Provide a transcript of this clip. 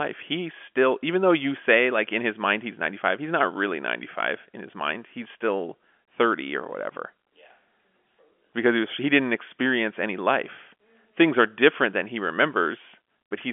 life. He still, even though you say like in his mind he's 95, he's not really 95 in his mind. He's still 30 or whatever. Yeah, because he was he didn't experience any life. Things are different than he remembers, but he's